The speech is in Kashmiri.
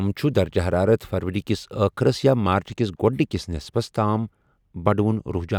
چھُ درجہ حرارت فروری کِس ٲخرس یا مارچ کس گۄڑنِکِس نصفس تام بڑوُن رحجان